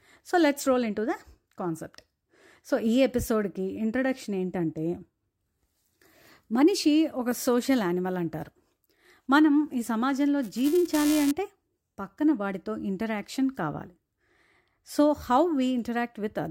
so let's roll into the concept so ఈ ఎపిసోడ్కి introduction ఏంటంటే మనిషి ఒక సోషల్ యానిమల్ అంటారు మనం ఈ సమాజంలో జీవించాలి అంటే పక్కన వాడితో ఇంటరాక్షన్ కావాలి so how we interact with